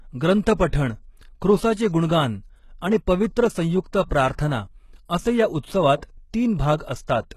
ग्रंथपठण, क्रूसाचे गुणगान आणि पवित्र संयुक्त प्रार्थना असे या उत्सवात तीन भाग असतात.